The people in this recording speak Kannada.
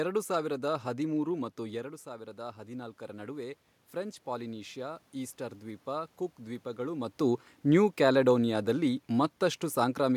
ಎರಡು ಸಾವಿರದ ಹದಿಮೂರು ಮತ್ತು ಎರಡು ಸಾವಿರದ ಹದಿನಾಲ್ಕರ ನಡುವೆ, ಫ್ರೆಂಚ್ ಪಾಲಿನೀಷ್ಯಾ, ಈಸ್ಟರ್ ದ್ವೀಪ, ಕುಕ್ ದ್ವೀಪಗಳು ಮತ್ತು ನ್ಯೂ ಕ್ಯಾಲೆಡೋನಿಯಾದಲ್ಲಿ ಮತ್ತಷ್ಟು ಸಾಂಕ್ರಾಮಿಕ